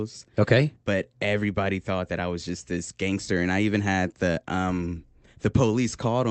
Okay. But everybody thought that I was just this gangster, and I even had the um the police called